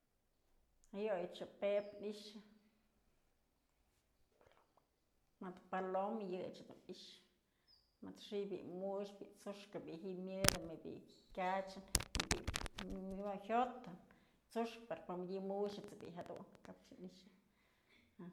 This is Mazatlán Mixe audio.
Jayoyë ëch pep nixë, mëd paloma yëyëch dun i'ixë, mëd xi'i bi'i mux t'sukë bi'i ji'i myëdë më bi'i kyachën, më jyot t'sukë pero pa'a mëdyë mu'ux t'sëd jedun.